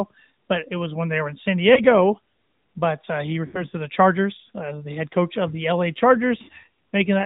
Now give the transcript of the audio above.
but it was when they were in San Diego. But uh, he returns to the Chargers as the head coach of the LA Chargers, making that